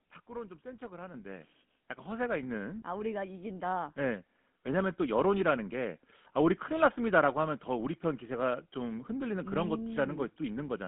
밖으로는 좀 센 척을 하는데 약간 허세가 있는. 아 우리가 이긴다. 예. 네. 왜냐하면 또 여론이라는 게 아, 우리 큰일 났습니다라고 하면 더 우리 편 기세가 좀 흔들리는 그런 음. 것이라는 것도 있는 거잖아요.